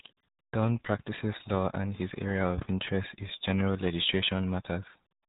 Dunn practices law and his area of interest is general litigation matters.